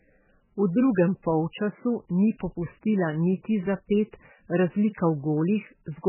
V drugem polčasu ni popustila niti za ped, razlika v golih